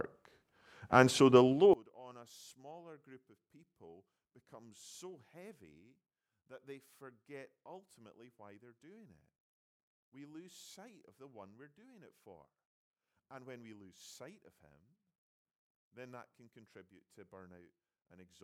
And so the load on a smaller group of people becomes so heavy that they forget ultimately why they're doing it. We lose sight of the one we're doing it for. And when we lose sight of Him, then that can contribute to burnout and